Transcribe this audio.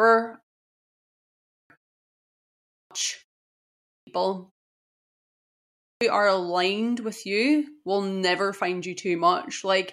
ever, much for people. who are aligned with you will never find you too much. Like,